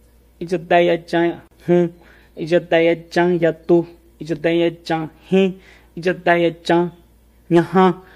ichateyajun ichateyachanyatu ichateyachanjin ichateyachanñaja